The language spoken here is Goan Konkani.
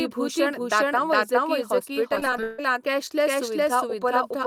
बिभूती भूषण दांतांवैजकी हॉस्पिटलांत कॅशलेस सुविधा उपलब्ध